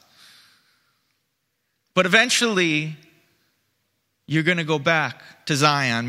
But eventually, you're going to go back to Zion,